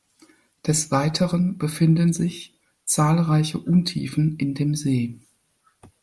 Des Weiteren befinden sich zahlreiche Untiefen in dem See.